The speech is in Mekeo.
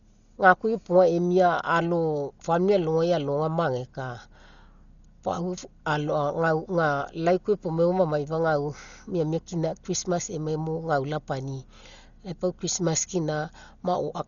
ga koa iopoga emia famili alogai alogama ekae. lai koa iopomai mo maifa miamia kina christmas emai mo gau lapainii, i'a pau christmas kina pau